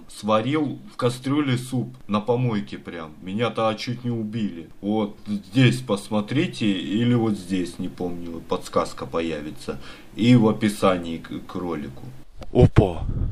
Сварил в кастрюле суп на помойке прям. Меня-то чуть не убили. Вот здесь посмотрите или вот здесь, не помню, подсказка появится. И в описании к, к ролику. Опа,